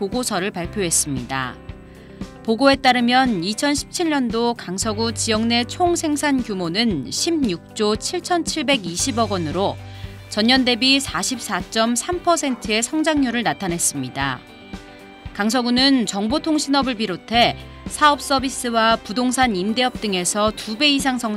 보고서를 발표했습니다. 보고에 따르면 2017년도 강서구 지역 내총 생산 규모는 16조 7,720억 원으로 전년 대비 44.3%의 성장률을 나타냈습니다. 강서구는 정보통신업을 비롯해 사업 서비스와 부동산 임대업 등에서 두 배 이상